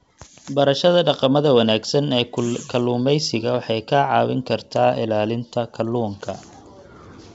Barashada dhaqamada wanaagsan ee kalluumeysiga waxay kaa caawin kartaa ilaalinta kalluunka.